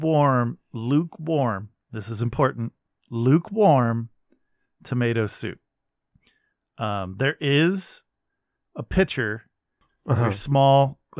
lukewarm lukewarm this is important lukewarm tomato soup um there is a pitcher uh-huh. a small